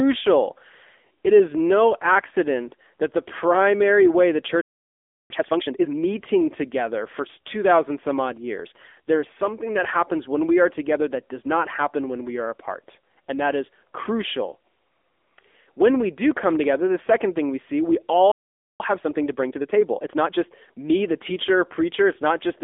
crucial. It is no accident that the primary way the church has functioned is meeting together for 2,000 some odd years. There's something that happens when we are together that does not happen when we are apart, and that is crucial. When we do come together, the second thing we see, we all have something to bring to the table. It's not just me, the teacher, preacher. It's not just the